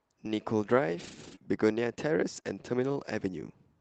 Nicoll Drive Begonia Terrace and Terminal Avenue